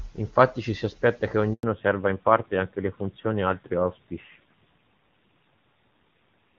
Infatti ci si aspetta che ognuno serva in parte anche le funzioni altri auspice.